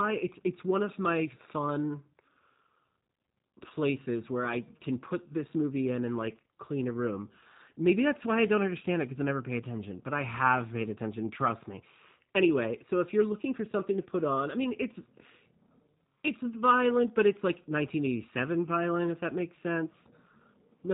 it's it's one of my fun places where I can put this movie in and like clean a room. Maybe that's why I don't understand it because I never pay attention, but I have paid attention. Trust me. Anyway, so if you're looking for something to put on, I mean it's it's violent, but it's like 1987 violent if that makes sense